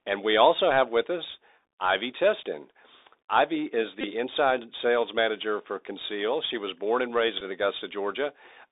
And we also have with us Ivie Teston. Ivie is the inside sales manager for Conceal. She was born and raised in Augusta, Georgia.